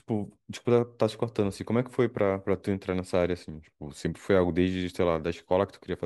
tipo, desculpa tá se cortando, assim, como é que foi pra, pra tu entrar nessa área, assim? Tipo, sempre foi algo desde, sei lá, da escola que tu queria